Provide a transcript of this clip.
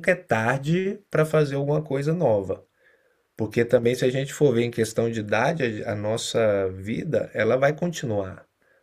é tarde para fazer alguma coisa nova. Porque também, se a gente for ver em questão de idade, a a nossa vida, ela vai continuar.